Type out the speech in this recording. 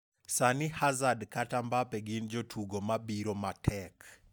"Sani Hazard kata Mbappe gin jotugo ma biro matek'.